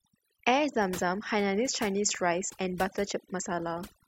Air Zam Zam Hainanese Chicken Rice and butter chip masala